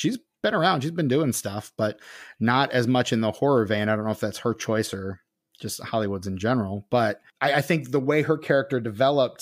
she's been around, she's been doing stuff, but not as much in the horror vein. I don't know if that's her choice or just Hollywood's in general. But I, I think the way her character developed